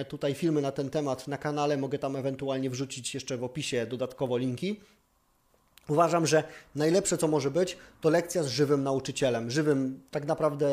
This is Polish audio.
tutaj filmy na ten temat na kanale, mogę tam ewentualnie wrzucić jeszcze w opisie dodatkowo linki. Uważam, że najlepsze co może być, to lekcja z żywym nauczycielem, żywym tak naprawdę